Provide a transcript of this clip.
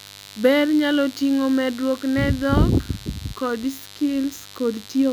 ber nyalo ting'o medruok ne dhok code skills kod tiyo